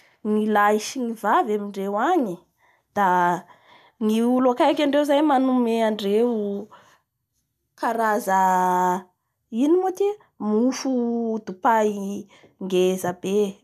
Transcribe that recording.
ny lahy sy ny vavay amindreo agny ny olo akeky andreo zay manome andreo kara ino moa tia? Mofodopay ngrza be